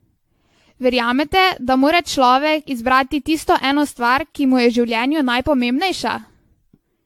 Verjamete, da mora človek izbrati tisto eno stvar, ki mu je v življenju najpomembnejša?